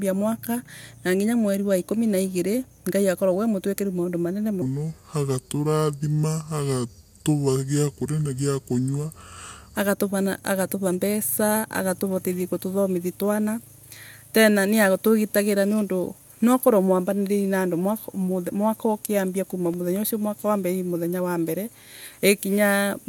mwaka, nginya mweri wa ikumi na igirii. Ngai akoragwa emutuikiru maundu manene muno, agatu nathima agatuva gia kuria na giakunywa agatuva na agatura mbeca agatuva gia fukavata kuthomithia twana, tena niatugitagira niundu nokorwe mwamba riririe na mundu mwaka ukiambia kuma mwaka wambagiririria muthenya ucio wa mbere, ugikinya